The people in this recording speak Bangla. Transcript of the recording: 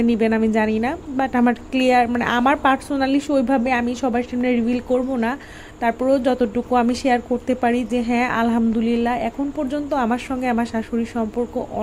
নেবেন আমি জানি না বাট আমার ক্লিয়ার মানে আমার পার্সোনালি সেইভাবে আমি সবার সামনে রিভিল করব না তারপরেও যতটুকু আমি শেয়ার করতে পারি যে হ্যাঁ আলহামদুলিল্লাহ এখন পর্যন্ত আমার সঙ্গে আমার শাশুড়ির সম্পর্ক